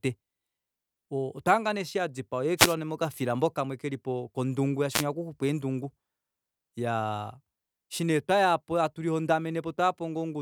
otwahanga nee eshi yadipawa yaekelwa mokafilambo kamwe kondungu shaashi kutya ohaku xupwa eendungu iyaa eshinee twayapo hatu hondamenepo otwayapo ngoo